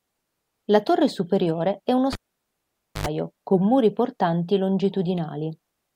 La torre superiore è uno acciaio con "muri portanti longitudinali".